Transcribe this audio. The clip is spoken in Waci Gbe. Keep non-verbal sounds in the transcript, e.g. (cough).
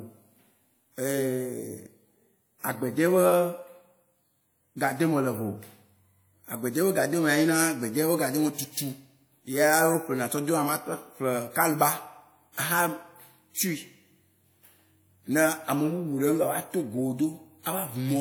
(hesitation) agbede be gademe le vo. Agbede be gademea enyi na agbede be gademe tutu. Yea wó ple na tsɔ dona (unintelligible) kaluba atui, ne ame bubu ɖe m'gba va to go wò dó ava ʋu mɔ